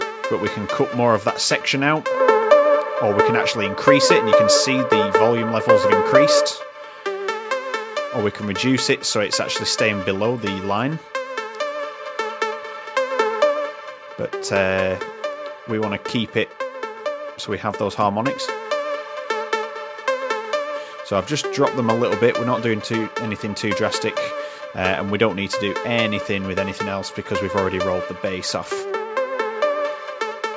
but we can cut more of that section out or we can actually increase it and you can see the volume levels have increased or we can reduce it so it's actually staying below the line but uh, we want to keep it so we have those harmonics so I've just dropped them a little bit we're not doing too anything too drastic uh, and we don't need to do anything with anything else because we've already rolled the bass off